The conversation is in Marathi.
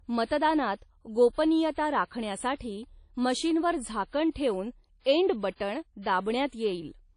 मतदानात गोपनीयता राखण्यासाठी मशिनवर झाकण ठेवून एण्ड बटण दाबण्यात येईल.